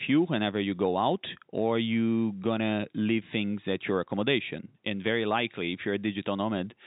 you whenever you go out, or you are gonna leave things at your accommodation. And very likely, if you're a digital nomad,